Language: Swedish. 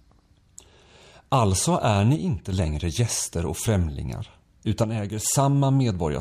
Alltså är ni inte längre gäster och främlingar utan äger samma medborgarskap